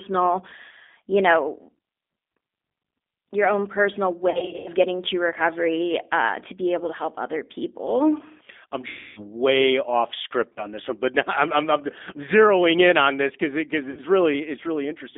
personal, you know, your own personal way of getting to recovery uh, to be able to help other people. I'm jumping way off script on this one, but I'm, I'm, I'm zeroing in on this because it, cause it's really it's really interesting